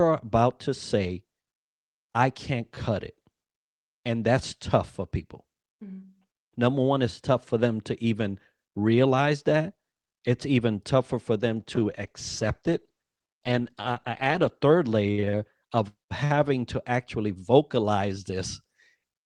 about to say, I can't cut it. And that's tough for people. Mm-hmm. Number one, it's tough for them to even realize that, it's even tougher for them to accept it. And I, I add a third layer of having to actually vocalize this.